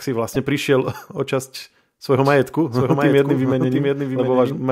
si vlastne prišiel o časť svojho majetku tým jedným vymenením, lebo máš, máš